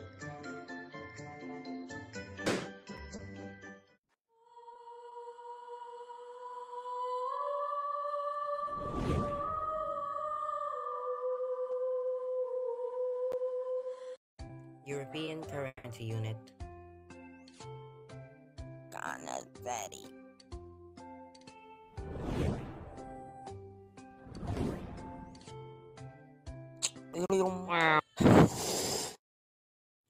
European Currency Unit. Canavetti. Wow.